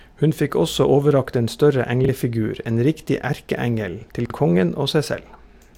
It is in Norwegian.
Hun fikk også overrakt en større englefigur, en riktig erkeengel, til kongen og seg selv.